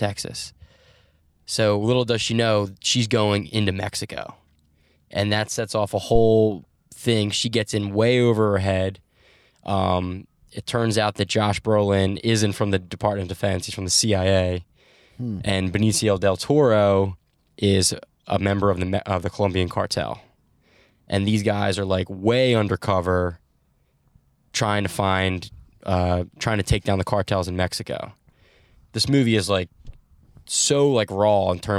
Texas." So little does she know she's going into Mexico, and that sets off a whole thing. She gets in way over her head. Um, it turns out that Josh Brolin isn't from the Department of Defense; he's from the CIA. Hmm. And Benicio del Toro is a member of the of the Colombian cartel, and these guys are like way undercover, trying to find, uh, trying to take down the cartels in Mexico. This movie is like so like raw in terms